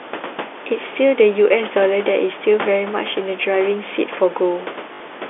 it's still the U S dollar that is still very much in the driving seat for gold